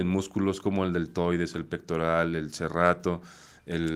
en músculos como el deltoides, el pectoral, el cerrato, el,